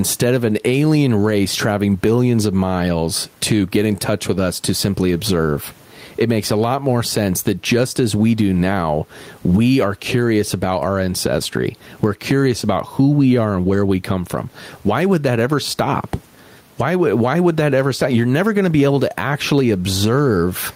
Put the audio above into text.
instead of an alien race traveling billions of miles to get in touch with us to simply observe, it makes a lot more sense that just as we do now, we are curious about our ancestry. We're curious about who we are and where we come from. Why would that ever stop? Why would why would that ever stop? You're never going to be able to actually observe